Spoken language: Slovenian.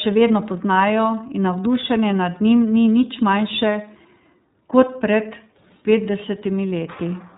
še vedno poznajo in navdušenje nad njim ni nič manjše kot pred petdesetimi leti.